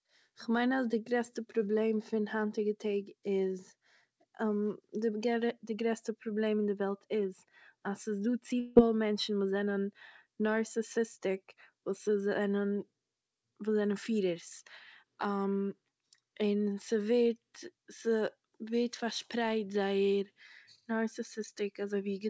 איך מיין אז די גרעסטע פראבלעם פון היינטיגע טעג איז, די גערע- די גרעסטע פראבלעם אין די וועלט איז, אז ס'איז דא צופיל מענטשן וואס זענען נארסיסיסטיק, וואס זיי זענען- וואס זענען פירערס, און ס'ווערט, ס'ווערט פארשפרייט זייער נאראסיסיסטיק אזויווי